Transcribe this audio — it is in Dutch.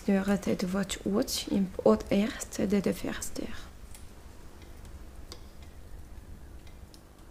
versturen het wordt oorts, in het eerste de verster.